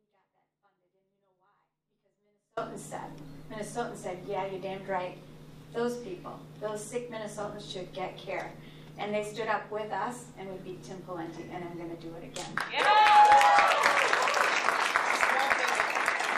we Minnesotans said, Minnesotans said, yeah, you're damned right. Those people, those sick Minnesotans should get care. And they stood up with us, and we beat Tim Pawlenty, and I'm going to do it again. Yeah!